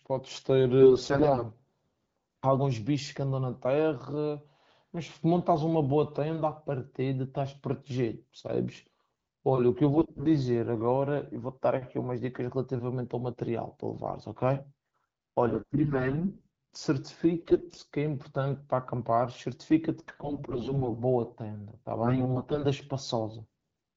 podes ter, eh, sei lá, alguns bichos que andam na terra, mas montas uma boa tenda à partida, estás protegido, percebes? Olha, o que eu vou te dizer agora, e vou-te dar aqui umas dicas relativamente ao material para levares, ok? Olha, primeiro, certifica-te que é importante para acampar, certifica-te que compras uma boa tenda, tá bem? Uma tenda espaçosa,